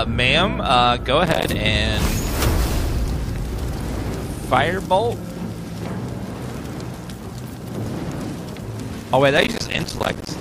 ma'am, uh, go ahead and firebolt. Oh wait, that uses intellect,